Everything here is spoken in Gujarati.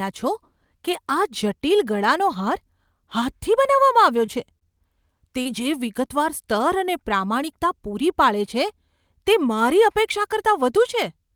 રહ્યા છો કે આ જટિલ ગળાનો હાર હાથથી બનાવવામાં આવ્યો છે? તે જે વિગતવાર સ્તર અને પ્રામાણિકતા પૂરી પાડે છે તે મારી અપેક્ષા કરતાં વધુ છે!